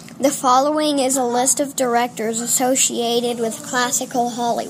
The following is a list of directors associated with classical Hollywood.